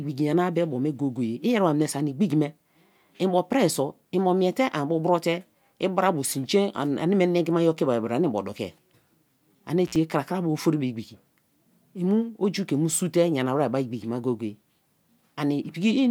igbiki nyana-a be bo me go-go-e i: ere ba menise ani igbiki me mbo pri sombo miete an bu brote i bra bu sin jen ani me nengi ma ye oki ba bra animbo dokiar, ani tre krakra bu ofori be igbiki, i mu oju ke sun te nya na wer be igbiki ma go-go-e ani i